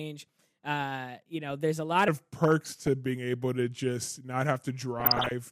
Uh, you know, there's a lot of perks to being able to just not have to drive